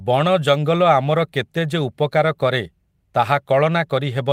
ବଣ ଜଙ୍ଗଲ ଆମର କେତେ ଯେ ଉପକାର କରେ, ତାହା କଳନା କରି ହେବ